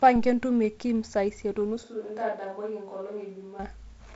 mpanga entumo e Kim saa isiet o nusu endamaenkolong e jumaa